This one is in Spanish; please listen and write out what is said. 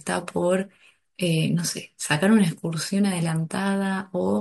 está por, eh, no sé, sacar una excursión adelantada o,